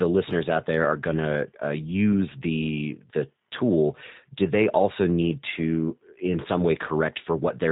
the listeners out there are going to uh, use the the tool, do they also need to in some way correct for what their